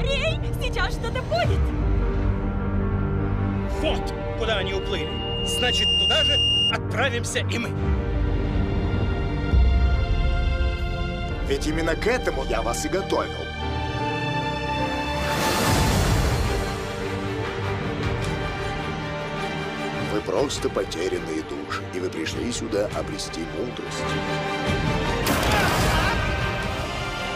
Скорей, сейчас что-то будет! Вот куда они уплыли. Значит, туда же отправимся и мы. Ведь именно к этому я вас и готовил. Вы просто потерянные души, и вы пришли сюда обрести мудрость.